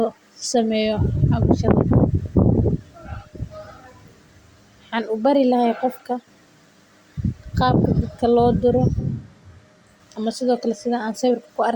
sameeyo waxaan ubari lahaa qofka qaabka dadka loo duro